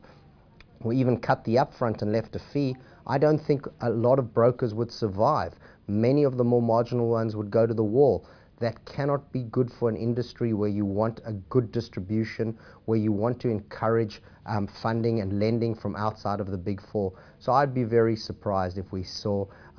or even cut the upfront and left a fee, I don't think a lot of brokers would survive. Many of the more marginal ones would go to the wall. That cannot be good for an industry where you want a good distribution, where you want to encourage um, funding and lending from outside of the big four. So I'd be very surprised if we saw